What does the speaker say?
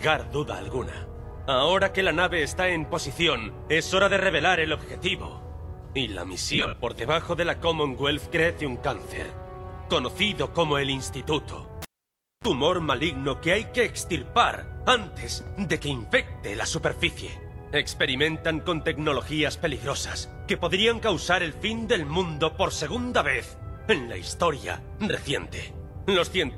albergar duda alguna. Ahora que la nave está en posición, es hora de revelar el objetivo y la misión por debajo de la Commonwealth crece un cáncer, conocido como el Instituto. tumor maligno que hay que extirpar antes de que infecte la superficie. Experimentan con tecnologías peligrosas, que podrían causar el fin del mundo por segunda vez en la historia reciente. Los